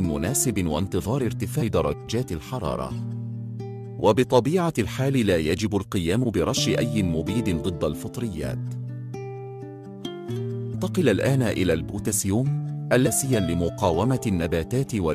مناسب وانتظار ارتفاع درجات الحراره وبطبيعة الحال لا يجب القيام برش أي مبيد ضد الفطريات لننتقل الآن إلى البوتاسيوم الذي أساسياً لمقاومة النباتات